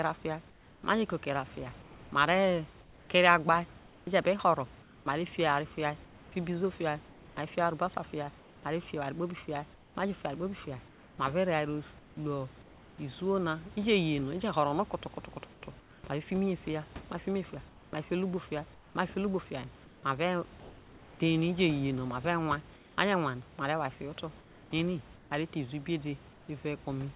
era fia ma re kerra gbai fia ma re keria gbai eje be huro mare fi eware ifia fi ibi iziwo fia ma re fi eware kpobi fia ma re re hai ro luo iziwo na ije ye no eje horo no koto koto koto koto mare fi emiye fia ma re fi olugbo fia ma je fi olugbo fia no ma re the ri ije ye no ma re nwai maje wai no mare woafio oto eri are the iziwo ibi edi evao egwo mi